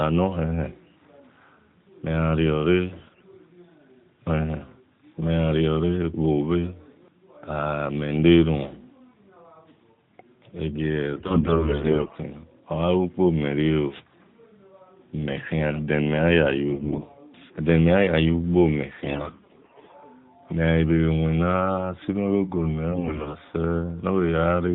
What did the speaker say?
nohen-hen megha riore bho bhe mel naromhen egie dode rie oghia ogha ugbo mel rie ooo mel khian ede ni me yan ya yu gbo mel ghai bhe winna si nue gogo